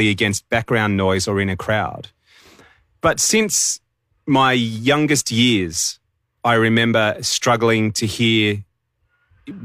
against background noise or in a crowd. But since my youngest years, I remember struggling to hear